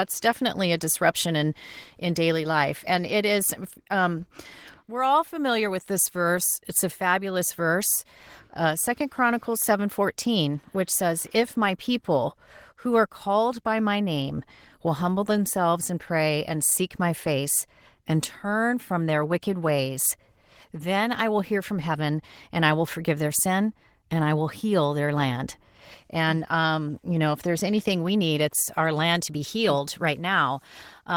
that's definitely a disruption in, in daily life. And it is, um, we're all familiar with this verse. It's a fabulous verse. Uh, Second uh, Chronicles 7:14, which says, "If my people who are called by my name will humble themselves and pray and seek my face and turn from their wicked ways, then I will hear from heaven and I will forgive their sin and I will heal their land." And um, you know, if there's anything we need, it's our land to be healed right now.